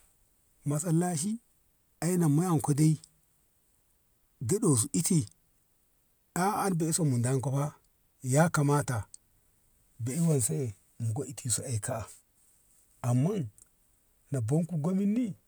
masallaci aina ma yyanko dai geɗo i iti a`a an dei so wanko fa ya kamata be i wen se e goiti so e ta a amma na bon ku gomin ni